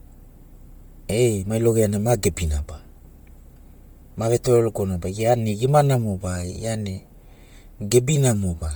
Ei mai logea ne ma gebina ba ma vetore logona ba gia ne gima namo ba gia ne gebi namo ba